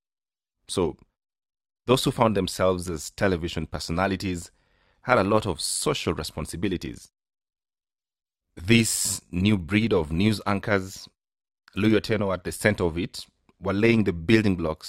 So, those who found themselves as television personalities had a lot of social responsibilities this new breed of news anchors, Louis Otieno at the center of it, were laying the building blocks